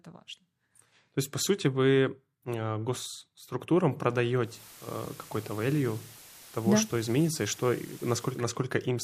это важно. То есть, по сути, вы а, госструктурам продаете а, какой-то value того, да. что изменится, и что, насколько им